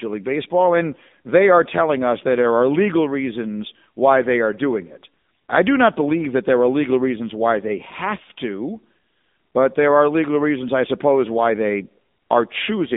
League Baseball, and they are telling us that there are legal reasons why they are doing it. I do not believe that there are legal reasons why they have to, but there are legal reasons, I suppose, why they are choosing